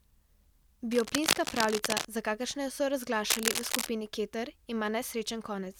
Bioplinska pravljica, za kakršno so jo razglašali v skupini Keter, ima nesrečen konec.